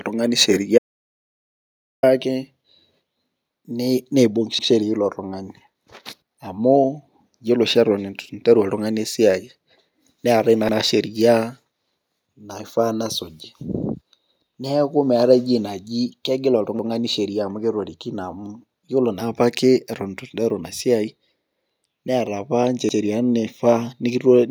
oltung'ani sheria ake neibung' sheria ilo tung'ani , amu iyiolo oshi eton etu interu oltung'ani esiai neetae naa sheria naifaa nesuj ,neeku meeetae enaji kegil oltung'ani sheria amu ketorikine amu iyiolo naa apake etu interu enasiai neeta apa icheriani naifaa